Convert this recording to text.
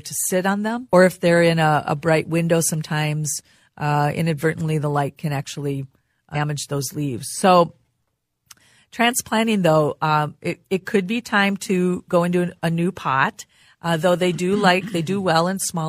to sit on them, or if they're in a, a bright window, sometimes uh, inadvertently the light can actually damage those leaves. So, transplanting though, um, it, it could be time to go into a new pot. Uh, though they do like they do well in smaller